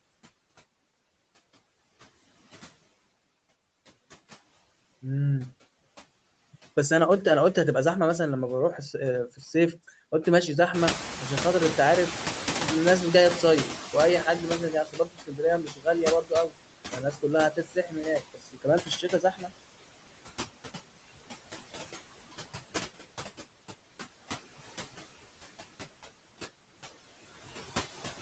مم. بس انا قلت انا قلت هتبقى زحمه مثلا لما بروح الس- آه، في الصيف قلت ماشي زحمه عشان خاطر انت عارف الناس جايه تصيف واي حد مثلا يعني اصل برضه اسكندريه مش غاليه برضه قوي فالناس كلها هتتزحم هناك بس كمان في الشتاء زحمه